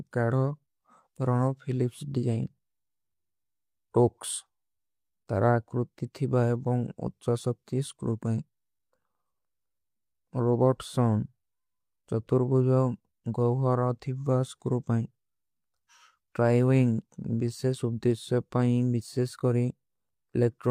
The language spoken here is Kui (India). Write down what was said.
ଗଡୋ ପ୍ରଣୋ Phillips. Design Torx ତରା ଅକ୍ରୂତୀ ଥିଵା ଏପଂଗ ଉଚ୍ଛା ସକ୍ରୂ ପାଇଁ ରୋବଟ ସାଉନ। ଚତୁର ଗୁଜୋ ଗୌଵା ରାଥିଵା ସ୍କ୍ରୂ ପାଇଁ ଟ୍ରାଇଵିଂଗ ଵିଶେଷ ଉପତିଷ୍ଯ ପାଇଁ। ଵିଶେଷ କରୀ